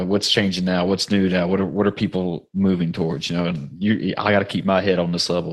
what's changing now? What's new now? What are what are people moving towards? You know, and you I gotta keep my head on this level